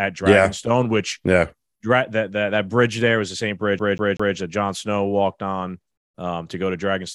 at dragonstone yeah. which yeah dra- that, that that bridge there was the same bridge that Jon snow walked on um, to go to Dragonstone